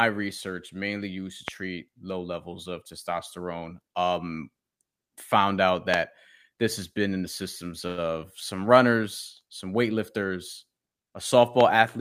research, mainly used to treat low levels of testosterone. Um, found out that this has been in the systems of some runners, some weightlifters, a softball athlete